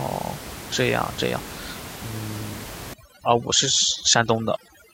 这样这样，嗯，啊，我是山东的，